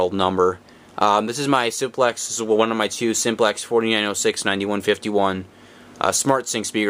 number. Um, this is my Simplex, this is one of my two Simplex 4906 9151 uh, Smart Sync speaker